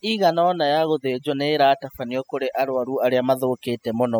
ĩigana ona ya gũthĩnjwo nĩiratabanio kũrĩ arwaru arĩa mathũkĩte mũno